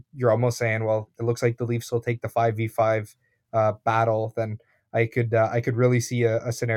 are almost saying, well, it looks like the Leafs will take the five v five uh, battle, then I could uh, I could really see a, a scenario